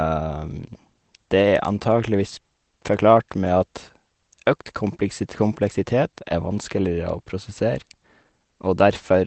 Det er antageligvis forklart med at økt kompliksit kompleksitet er vanskeligere å prosessere, og derfor